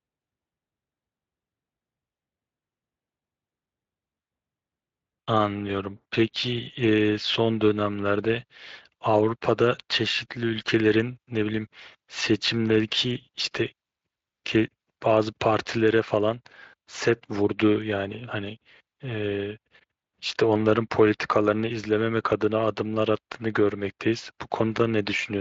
Anlıyorum. Peki e, son dönemlerde Avrupa'da çeşitli ülkelerin ne bileyim seçimdeki işte ke- bazı partilere falan set vurdu yani hani e, işte onların politikalarını izlememek adına adımlar attığını görmekteyiz. Bu konuda ne